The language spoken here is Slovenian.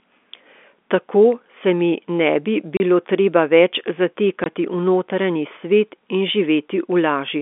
Tako se mi ne bi bilo treba več zatekati v notranji svet in živeti v laži.